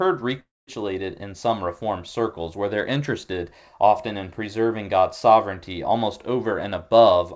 heard recapitulated in some reform circles, where they're interested often in preserving God's sovereignty almost over and above